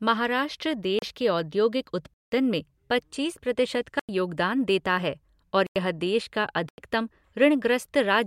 महाराष्ट्र देश के औद्योगिक उत्पादन में पच्चीस प्रतिशत का योगदान देता है और यह देश का अधिकतम ऋणग्रस्त राज्य